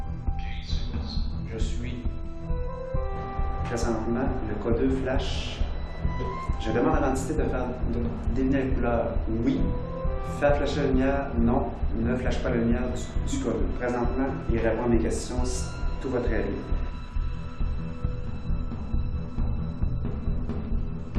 présentement le code 2 flash. Je demande à l'entité de faire de deviner la couleur. Oui. Faire flasher la lumière. Non. Ne flash pas la lumière du, code. Présentement, il répond à mes questions. Tout votre très